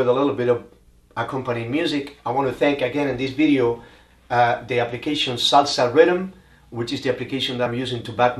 a little bit of accompanying music. I want to thank again in this video uh, the application Salsa Rhythm, which is the application that I'm using to back